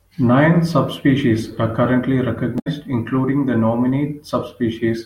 Nine subspecies are currently recognized, including the nominate subspecies